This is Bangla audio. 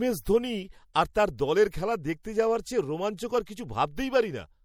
এম.এস ধোনি আর তাঁর দলের খেলা দেখতে যাওয়ার চেয়ে রোমাঞ্চকর কিছু ভাবতেই পারিনা!